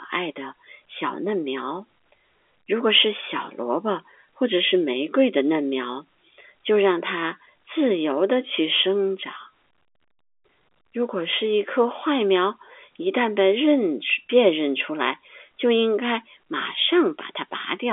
爱的小嫩苗。如果是小萝卜或者是玫瑰的嫩苗，就让它自由的去生长。如果是一棵坏苗，一旦被认辨认出来，就应该马上把它拔掉，